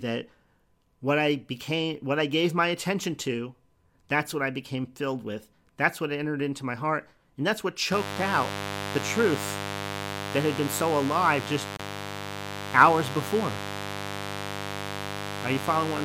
that what I became, what I gave my attention to, that's what I became filled with. That's what entered into my heart. And that's what choked out the truth that had been so alive just hours before. Are you following what I'm